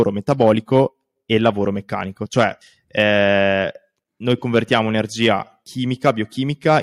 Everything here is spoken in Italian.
metabolico e il lavoro meccanico, cioè eh, noi convertiamo energia chimica, biochimica